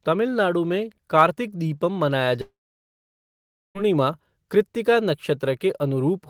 तमिलनाडु में, कार्तिक दीपम मनाया पूर्णिमा कृत्तिका नक्षत्र के अनुरूप